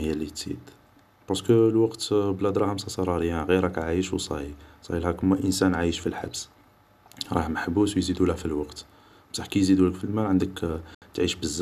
هي اللي تزيد ، بارسكو الوقت بلا دراهم صا سار ا ريان ، غي راك عايش و صايي ، صاريلها كيما انسان عايش في الحبس ، راه محبوس و يزيدوله في الوقت ، بصح كي يزيدولك في المال عندك تعيش بزاف